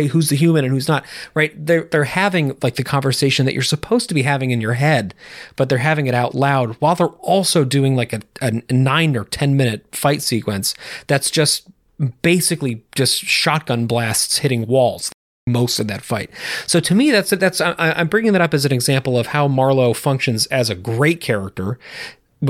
who's the human and who's not right they're they're having like the conversation that you're supposed to be having in your head but they're having it out loud while they're also doing like a, a nine or ten minute fight sequence that's just basically just shotgun blasts hitting walls. most of that fight. So to me, that's that's I, am bringing that up as an example of how Marlowe functions as a great character